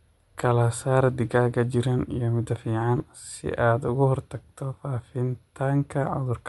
Kala saar digaaga jiran iyo mida fican si aad uga hortagto faafitaanka cudurka.